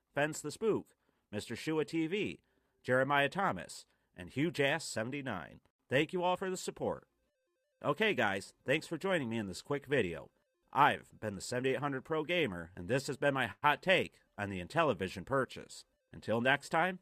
Fence the Spook, Mr. Shua TV, Jeremiah Thomas, and Hugh 79. Thank you all for the support. Okay guys, thanks for joining me in this quick video. I've been the 7800 Pro Gamer, and this has been my hot take on the Intellivision purchase. Until next time,